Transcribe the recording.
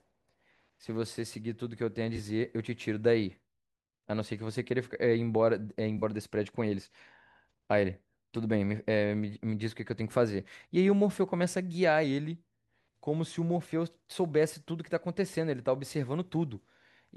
Se você seguir tudo que eu tenho a dizer, eu te tiro daí. A não ser que você queira ficar, é, ir embora, é, ir embora desse prédio com eles. Aí ele, tudo bem, me, é, me- me diz o que que eu tenho que fazer. E aí o Morfeu começa a guiar ele, como se o Morfeu soubesse tudo que tá acontecendo, ele tá observando tudo.